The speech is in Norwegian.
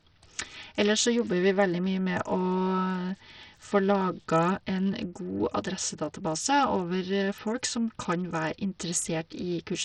Ellers så jobber vi veldig mye med å få laga en god adressedatabase over folk som kan være interessert i